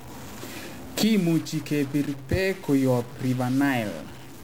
Kimuchi kepir peek koyop River Nile